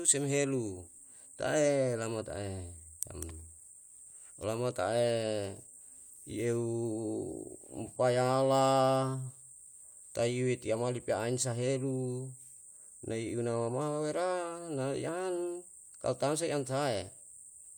semhelu. Ta'e lamatae i eu umpayala, tai watiama lipi ainsa helu, nai una wama wera na i an, tau tam sa i an sahae?